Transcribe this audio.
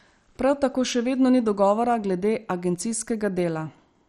Prav tako še vedno ni dogovora glede agencijskega dela.